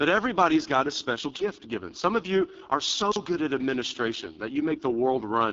But everybody's got a special gift given. Some of you are so good at administration that you make the world run.